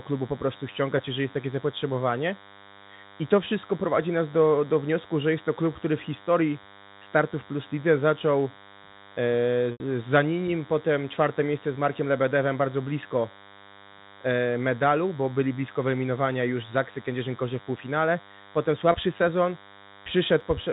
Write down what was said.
klubu po prostu ściągać, jeżeli jest takie zapotrzebowanie. I to wszystko prowadzi nas do, do wniosku, że jest to klub, który w historii startów plus lidze zaczął e, z Zaninim, potem czwarte miejsce z Markiem Lebedewem bardzo blisko E, medalu, bo byli blisko wyeliminowania już Zaksy Kędzierzyn-Kozie w półfinale. Potem słabszy sezon, przyszedł